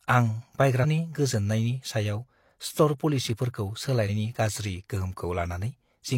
आं बायग्राफोरनि गोजोननायनि सायाव स्ट'र पलिसिफोरखौ सोलायनायनि गाज्रि गोहोमखौ लानानै